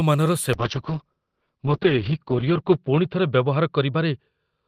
ମାନର ସେବା ଯୋଗୁଁ ମୋତେ ଏହି କୋରିଅର୍‌କୁ ପୁଣିଥରେ ବ୍ୟବହାର କରିବାରେ